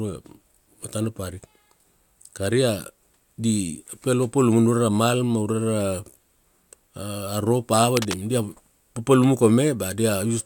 aura matana parika. Kari a, di, pel papalum una ure ra mal ma ure ra, a rop avan nam dia, papalum ika me bea dia use,